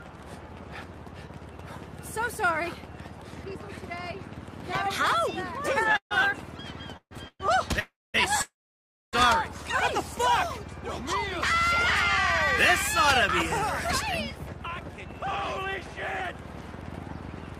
So sorry. How dare! Hey, sorry. What the fuck? This ought to be interesting.